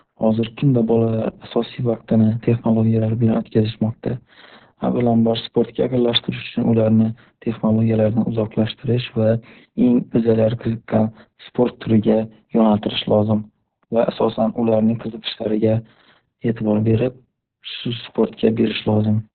Hozirgi kunda bolalar asosiy vaqtini texnologiyalar bilan o'tkazishmoqda. Avvalambor sportga yaqinlashtirish uchun ularni texnologiyalardan uzoqlashtirish va eng o'zalari qiziqqan sport turiga yo'naltirish lozim va asosan ularning qiziqishlariga e'tibor berib, shu sportga berish lozim.